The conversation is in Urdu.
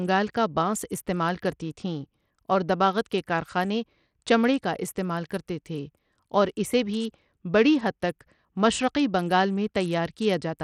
بنگال کا بانس استعمال کرتی تھیں، اور دباغت کے کارخانے چمڑے کا استعمال کرتے تھے، اور اسے بھی بڑی حد تک مشرقی بنگال میں تیار کیا جاتا